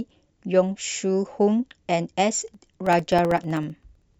Yong Shu Hoong and S Rajaratnam